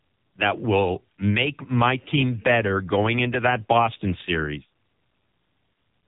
that will make my team better going into that Boston series,